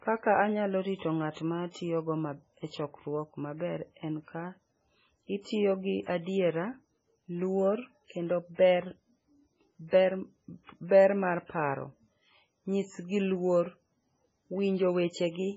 kaka anyalo rito ngat ma atiyogo maber, echokruok maber en ka itiyo gi adiera, luor kendo ber, ber, ber mar paro. Nyisgi luor, winjo wechegi